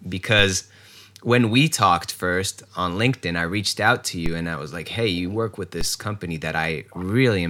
because when we talked first on LinkedIn, I reached out to you and I was like, "Hey, you work with this company that I really am